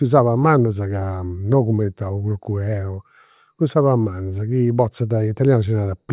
is abas mannas ca, non cumenti a u' cruculeu, cun is abas mannas chi potza, in italianu si narat